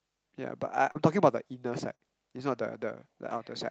ya but I I'm talking about the inner side it's not the the the outer side